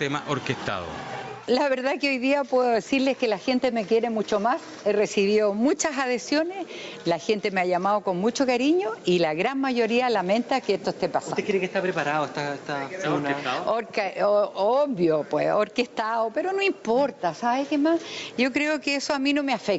tema orquestado la verdad que hoy día puedo decirles que la gente me quiere mucho más. He recibido muchas adhesiones, la gente me ha llamado con mucho cariño y la gran mayoría lamenta que esto esté pasando. ¿Usted cree que está preparado? ¿Está, orquestado? obvio, pues, orquestado, pero no importa, ¿sabes qué más? Yo creo que eso a mí no me afecta.